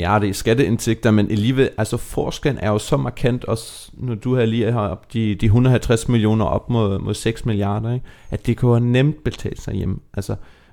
milliarder i skatteindtægter, men alligevel, altså forskellen er jo så markant, også når du har lige har de, de 150 millioner op mod, mod 6 milliarder, ikke? at det kan jo nemt betale sig hjem. Altså,